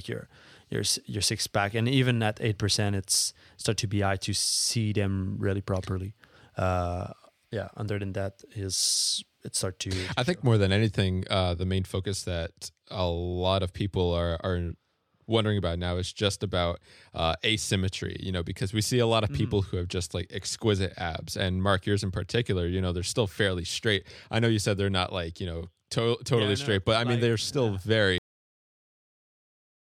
your your your six pack. And even at eight percent, it's start to be high to see them really properly. Uh, yeah, other than that is it's our to. I think more than anything, uh, the main focus that a lot of people are are wondering about now is just about uh, asymmetry, you know, because we see a lot of mm. people mm. who have just like exquisite abs, and Mark, yours in particular, you know, they're still fairly straight. I know you said they're not like you know to- totally yeah, straight, but I mean like, they're still yeah. very.